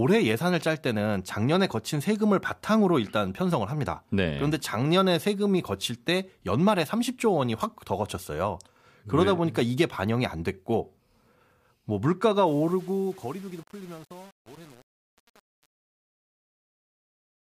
올해 예산을 짤 때는 작년에 거친 세금을 바탕으로 일단 편성을 합니다. 네. 그런데 작년에 세금이 거칠 때 연말에 30조 원이 확 더 거쳤어요. 그러다 네. 보니까 이게 반영이 안 됐고 뭐 물가가 오르고 거리두기도 풀리면서 올해는 소비가 증가할 음. 테니까 뭐 부가세도 많이 거칠 것